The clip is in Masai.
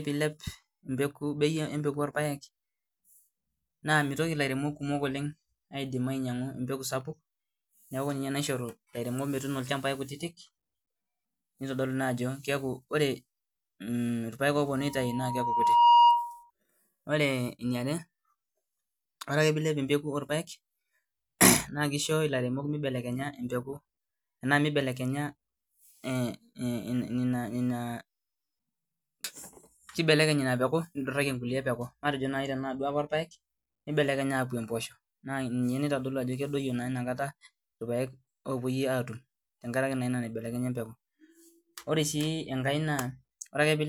pee eilep bei embeku orpaek naa mitoki elairemok kumok oleng ainyiang'u embeku sapuk naa ninye naishoru ilairemok metuni ilchambai kutiti neeku kitodolu Ajo ore irpaek opunui aitau naa kikutik neeku ore eniare ore eke pee eilep embeku orpaek naa kisho elairemok mibelekenya ena peeku nidoraki ai neeku tenaa irpaek nibelekeny akuu mboshok naa ninye nibelekenye naitodolu Ajo kikiti irpaek opuoi atum tenkaraki ena nibelekenye embeku ore sii enkae ore ake pee